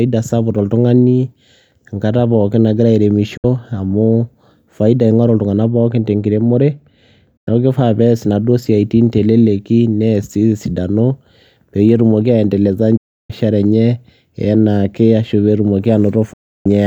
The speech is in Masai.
faida sapuk tooltungani enkata pookin nagira airemisho amu faida ingoru iltunganak pookin tenkiromore ,niaku kifaa niaas naduo siaitin teleleki neaas sii tesidano peyie etumoki aendeleza ninje biashara enye enaake ashu peetumoki anoto enye